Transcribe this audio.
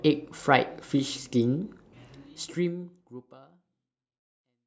Egg Fried Fish Skin Stream Grouper and